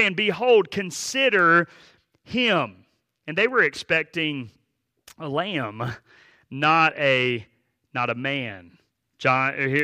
saying, Behold, consider him. And they were expecting a lamb, not a not a man. John, uh, here,